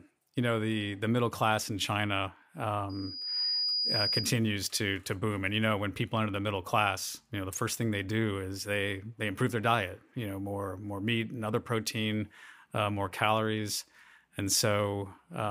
you know, the the middle class in China um, uh, continues to to boom, and you know, when people enter the middle class, you know, the first thing they do is they they improve their diet. You know, more more meat and other protein, uh, more calories, and so.